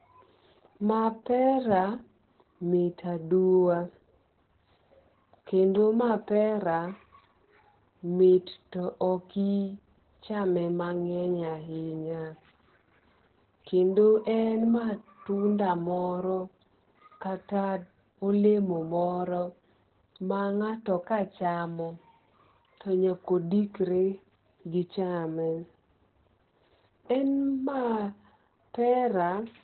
Mapera mit aduwa, kend mapera mit to ok ichame ma ng'eny ahinya. Kendo en matunda kata olemo moro maka ng'ato chamo to nyaka odikre gi chame. En mapera